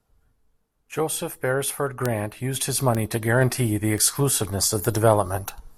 Joseph Beresford Grant used his money to guarantee the exclusiveness of the development.